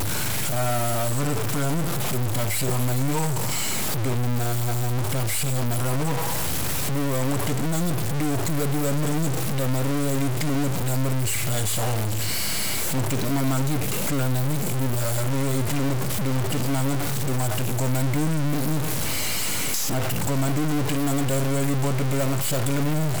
charuk pthangeth dungu tap sa chama aio, dungu ma ngu tap sachama ravot, dava ngu tek nangth do voki vadi amarngeth dama aurathi tlu ngeth da amar pes da thava sochong. Ngu teknama git kalan a vik diva arurara thi tiungeth dungi tek nangeth dungua tek na ngeth da ngu, tek na ma dul munngeth. Ngua tet guma dul da ngua tek na ngela da aura thi bod ab tha ngeth sa galum ngo,